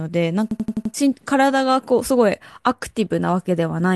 ので、なんしん、体がこう、すごいアクティブなわけではない